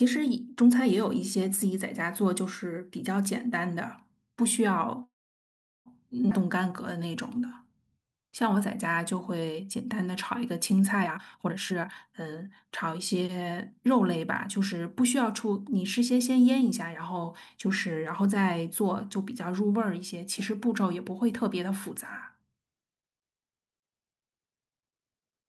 实也中餐也有一些自己在家做，就是比较简单的，不需要那动干戈的那种的。像我在家就会简单的炒一个青菜呀、或者是嗯炒一些肉类吧，就是不需要出，你事先先腌一下，然后就是然后再做，就比较入味儿一些。其实步骤也不会特别的复杂。